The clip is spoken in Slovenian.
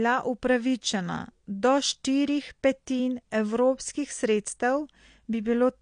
upravičena do štirih petin evropskih sredstev, bi bilo